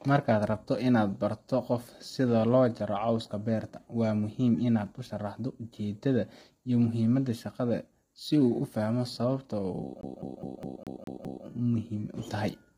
Mark rabtoh Ina bartoh setha lojarih cooska beerta wa muhim Ina u sharaxdoh u jeedetha iyo muhimada shaqatha si u fahmoh muhimada shaqada, oo muhim u tahay